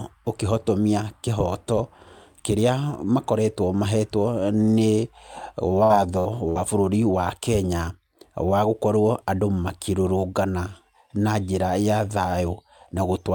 ũkĩhotomia kĩhooto, kĩrĩa makoretwo mahetwo nĩ watho wa bũrũri wa Kenya, wa gũkorwo andũ makĩrũrũngana na njĩra ya thayũ, na gũtwara